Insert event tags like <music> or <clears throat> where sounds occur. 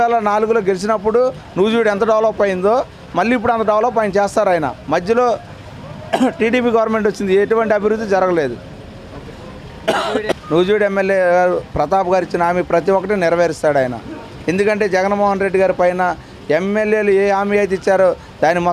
వేల నాలుగులో గెలిచినప్పుడు నువ్వు చూడు ఎంత డెవలప్ అయిందో మళ్ళీ ఇప్పుడు అంత డెవలప్ ఆయన చేస్తారు ఆయన మధ్యలో <clears throat> టీడీపీ గవర్నమెంట్ వచ్చింది ఎటువంటి అభివృద్ధి జరగలేదు నూజివీడు ఎమ్మెల్యే గారు ప్రతాప్ గారు ఇచ్చిన హామీ ప్రతి ఒక్కటి నెరవేరుస్తాడు ఆయన ఎందుకంటే జగన్మోహన్ రెడ్డి గారి పైన ఎమ్మెల్యేలు ఏ హామీ అయితే ఇచ్చారో దాని